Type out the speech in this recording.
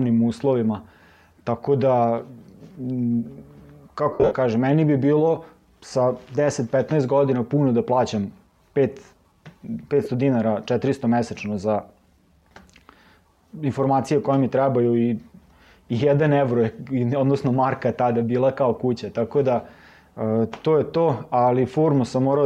uslovima. Tako da, mm, kako da kažem, meni bi bilo sa 10-15 godina puno da plaćam 5, 500 dinara, 400 mesečno za informacije koje mi trebaju i, i 1 evro, odnosno marka tada bila kao kuća. Tako da, E, to je to, ali formu sam morao